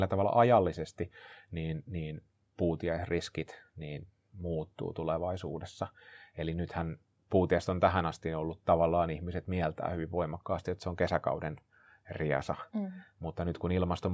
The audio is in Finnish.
tavalla ajallisesti niin, niin riskit niin muuttuu tulevaisuudessa. Eli nythän puutiasta on tähän asti ollut tavallaan ihmiset mieltää hyvin voimakkaasti, että se on kesäkauden riasa. Mm. Mutta nyt kun ilmasto